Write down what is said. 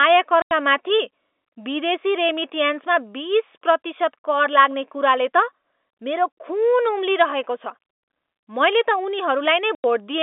आयकरका माथि विदेशी रेमिट्यान्समा बिस प्रतिशत कर लाग्ने कुराले त मेरो खुन उमालिरहेको छ। मैले त उनीहरूलाई नै भोट